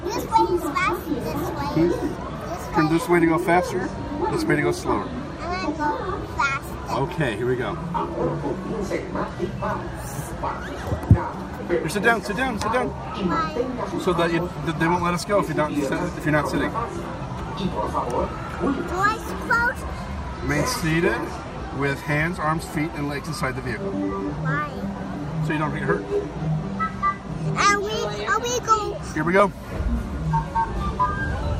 This way is fast, this way. Hmm this way to go faster, this way to go slower. I'm going go Okay, here we go. Here, sit down, sit down, sit down. So that, you, that they won't let us go if you're not if you're not sitting. Do Remain seated with hands, arms, feet, and legs inside the vehicle. Why? So you don't get hurt. Are we? Are we Here we go.